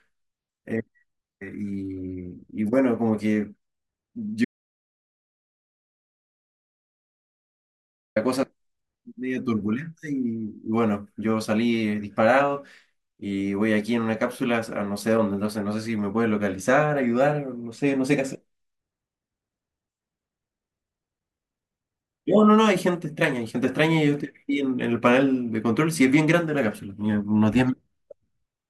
eh, y, y bueno, como que llegó, la cosa medio turbulenta y, y bueno, yo salí disparado. y voy aquí en una cápsula a no sé dónde, entonces no sé si me pueden localizar, ayudar, no sé, no sé qué hacer. No, no, no, hay gente extraña, hay gente extraña y yo estoy aquí en, en el panel de control, si es bien grande la cápsula, mira, unos diez